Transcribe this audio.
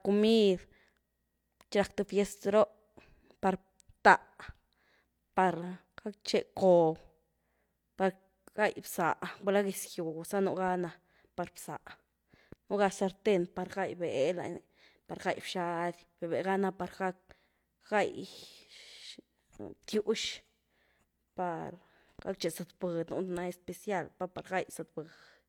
comid, chi rac th fiest roh, par btáah, par gactche cob, par gahy bzáh, gula’ gez gyw zana nuga na par bzáh, nu’ ga sarten par gay beel lañny, par gay bxady, beh-beh ga na par gac, gay btiux, par gatche zëtbudy, nuny nany especial pa par ga’y zëtbudy,